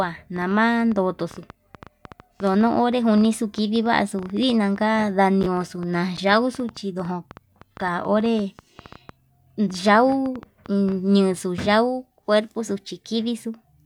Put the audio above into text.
nama ndotoxo ndono onre nuu kidixu nini vaxuu ndinaka ndaniuxu na'a yauxuu chindo nda'a onre ya'u, iin ñuxuu yauu cuerpoxo hi kidixu